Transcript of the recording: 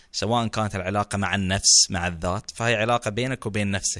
سواء كانت العلاقه مع النفس مع الذات فهي علاقه بينك وبين نفسك